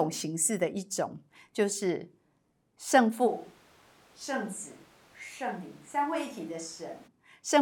种形式的一种，就是圣父、圣子、圣灵三位一体的神。圣